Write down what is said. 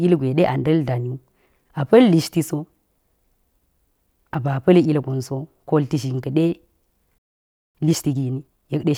ilgwe ɗe a nda̱li dani wu. a pa̱l lishti so, a ba pa̱l ilgon so, kolti zhin ka̱ɗe lishiti gi ni. yekɗe